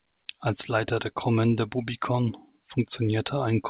Als Leiter der Kommende Bubikon fungierte ein